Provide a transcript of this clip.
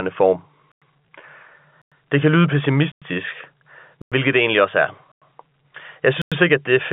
form. Det kan lyde pessimistisk, hvilket det egentlig også er. Jeg synes ikke, at det er